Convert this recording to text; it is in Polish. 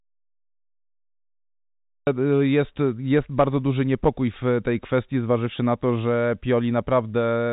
y, jest, jest bardzo duży niepokój w tej kwestii, zważywszy na to, że Pioli naprawdę